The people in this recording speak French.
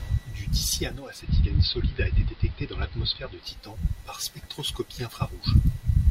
Du dicyanoacétylène solide a été détecté dans l'atmosphère de Titan par spectroscopie infrarouge.